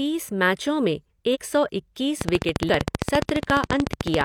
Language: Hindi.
तीस मैचों में एक सौ इक्कीस विकेट लेकर सत्र का अंत किया।